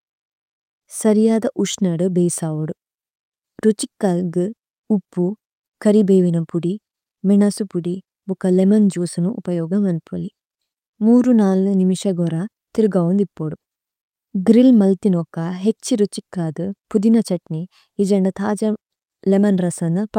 സരിയദു ഉശ്നദു ബേസവുദു। രുഛിക്കല്ഗു, ഉപ്പു, കരിബേവിനു പുദി, മിനസു പുദി, ബുക ലേമോന് ജുസുനു ഉപയോഗമന്ത്വോലി। മൂന്ന്-നാല് നിമിസഗോര ഥിരുഗവന്ദിപോദു। ഗ്രില്ല് മല്ഥിനുക ഹേഛി രുഛിക്കദു പുദിന ഛുത്നേയ്, ഇജന്ദ ഥജ ലേമോന് രസന